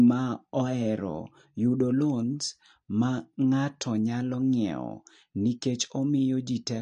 ohero: yudo loans ma ng'ato nyalo ng'iewo, nikech omiyo ji teko